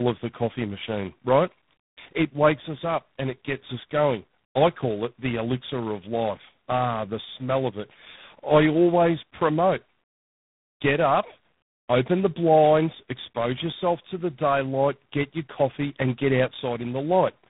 of the coffee machine, right? It wakes us up and it gets us going. I call it the elixir of life. Ah, the smell of it. I always promote get up, open the blinds, expose yourself to the daylight, get your coffee, and get outside in the light.